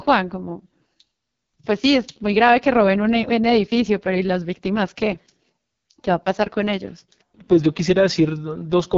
Juan, como, pues sí, es muy grave que roben un, edificio, pero ¿y las víctimas qué? ¿Qué va a pasar con ellos? pues yo quisiera decir dos